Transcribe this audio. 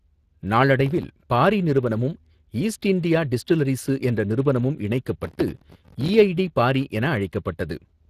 நாளடைவில் பாரி நிறுவனமும் east India distilleries என்ற நிறுவனமும் இணைக்கப்பட்டு ஈஐடி பாரி என அழைக்கப்பட்டது.